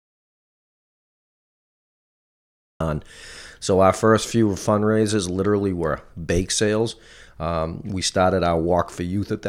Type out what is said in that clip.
consider, done. So our first few fundraisers literally were bake sales. Um, we started our Walk for Youth at